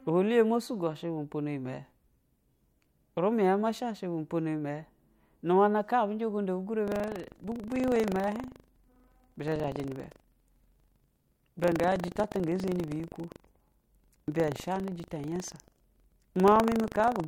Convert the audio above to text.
iyi hiɛnmosugo, asha bu pono iyi mɛyɛ, ɛvumɛ hɛin ma sha, a sha bu pono iyi mɛyɛ, nu wana abu njɛ gondu abu gurci bɛ yiwo iyi mɛyɛ hin bu zha zhajɛ nɛ bɛ, i bɛ nga hɛin jɛtata ngɛ neni biyikwo, ibɛ shani jita nan nyasa, managmi kabu